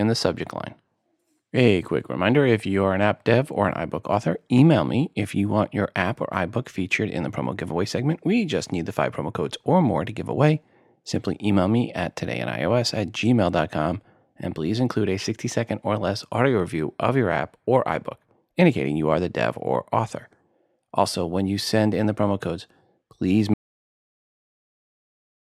in the subject line. A quick reminder if you are an app dev or an iBook author, email me if you want your app or iBook featured in the promo giveaway segment. We just need the five promo codes or more to give away. Simply email me at todayinios at gmail.com and please include a 60 second or less audio review of your app or iBook, indicating you are the dev or author. Also, when you send in the promo codes, please make